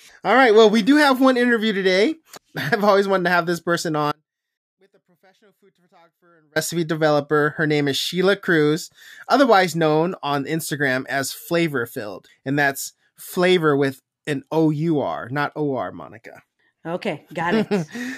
All right. Well, we do have one interview today. I've always wanted to have this person on recipe developer. Her name is Sheila Cruz, otherwise known on Instagram as Flavor Filled. And that's flavor with an O U R, not O R, Monica. Okay, got it.